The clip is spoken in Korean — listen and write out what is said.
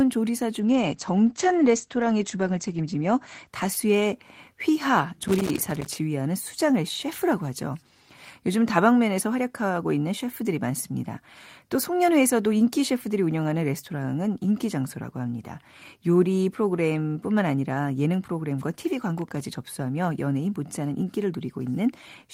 조리사 중에 정찬 레스토랑의 주방을 책임지며 다수의 휘하 조리사를 지휘하는 수장을 셰프라고 하죠. 요즘 다방면에서 활약하고 있는 셰프들이 많습니다. 또 송년회에서도 인기 셰프들이 운영하는 레스토랑은 인기 장소라고 합니다. 요리 프로그램뿐만 아니라 예능 프로그램과 TV 광고까지 접수하며 연예인 못지않은 인기를 누리고 있는